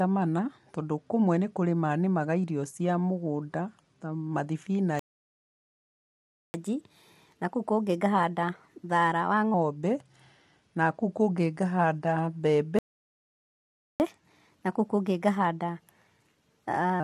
mana, tondũ kũmwe nĩ kũrĩma nĩmaga irio cia mũgũnda ta mathibinanji, na kũu kũngĩ ngahanda thaara wa ng'ombe, na kũu kũngĩ ngahanda mbembe, na kũu kũngĩ ngahanda